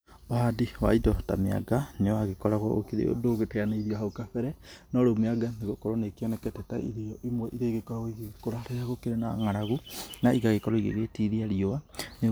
Ũhandi wa indo ta mĩanga nĩ wagĩkoragwo ũkĩrĩ ũndũ ũgĩteanĩirio hau kambere no rĩu mĩanga nĩgũkorwo nĩ ĩkĩonekanĩte ta irio imwe irĩa igĩkoragwo igĩgĩkũra rĩrĩa gũkĩrĩ na ngaragu na igagĩkorwo igĩgĩtira riũa nĩ